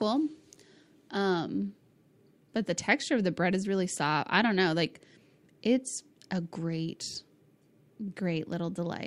Um, but the texture of the bread is really soft. I don't know, like it's a great, great little delight.